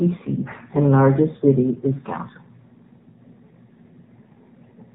seat and largest city is Council.